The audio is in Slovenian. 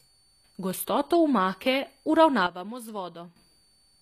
Gostoto omake uravnavamo z vodo.